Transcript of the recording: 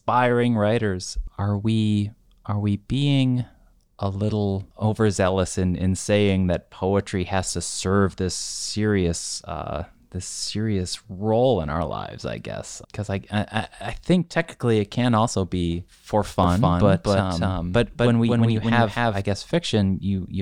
aspiring writers are we are we being a little overzealous in in saying that poetry has to serve this serious uh this serious role in our lives, I guess. Because I, I, I think technically it can also be for fun, but um, but when we when you have I guess fiction, you you